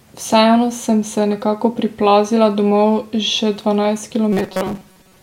Vseeno sem se nekako priplazila domov še dvanajst kilometrov.